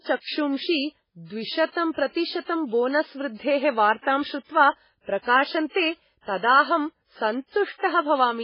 चक्षूंषि द्विशतं प्रतिशतं बोनस् वृद्धेः वार्तां श्रुत्वा प्रकाशन्ते तदाहं सन्तुष्टः भवामि।